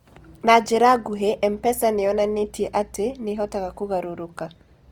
Na njĩra nguhĩ, M-PESA nĩ yonanĩtie atĩ nĩ ĩhotaga kũgarũrũka.